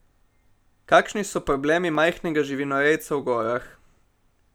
Kakšni so problemi majhnega živinorejca v gorah?